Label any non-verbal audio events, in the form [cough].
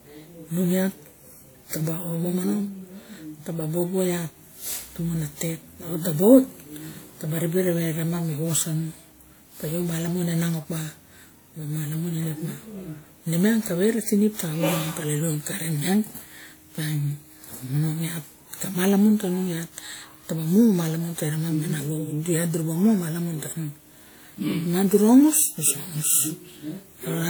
inung iak taba momonong taba bobo iak, lamun atet na taba ot taba ribe ra eramam me vos anung pa io u malamun e nang op ma malamun ine op ma, ine miang kavae ra tinip [noise] kalaluonin karen miang op miang, mamonomong iak ka ma iamun kanaung iat, taba mu malamun te ramam me nago. Idu iatbdi ra ba mu malamun tanung, miang du [unintelligible] muso ngus, orait.